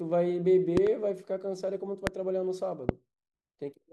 vai beber, vai ficar cansado, é como tu vai trabalhar no sábado. Tem que